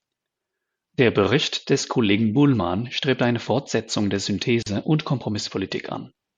Der Bericht des Kollegen Bullmann strebt eine Fortsetzung der Synthese- und Kompromisspolitik an.